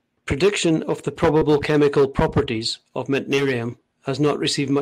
Prediction of the probable chemical properties of meitnerium has not received much